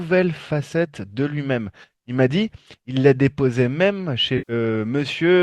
facettes de lui-même. Il m'a dit, il la déposait même chez le monsieur